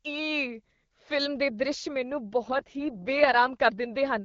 ਈਅ ! Film ਦੇ ਦ੍ਰਿਸ਼ ਮੈਨੂੰ ਬਹੁਤ ਹੀ ਬੇਅਰਾਮ ਕਰ ਦਿੰਦੇਹਨ।